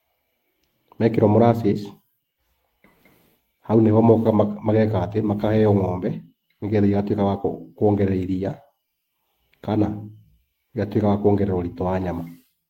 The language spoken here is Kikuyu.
Mekĩrwo molasses, hau nĩho mokaga makaheyo ng'ombe, nĩgetha igatuĩka cia kuongerera iria, kana igatuĩka cia kuongerera ũritũ wa nyama.